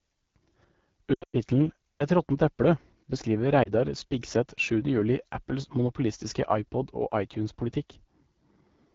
Under tittelen "Et råttent eple" beskriver Reidar Spigseth 7. juli Apples monopolistiske iPod- og iTunes-politikk.